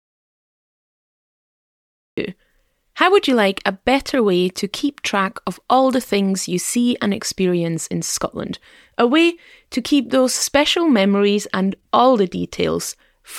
you. How would you like a better way to keep track of all the things you see and experience in Scotland? A way to keep those special memories and all the details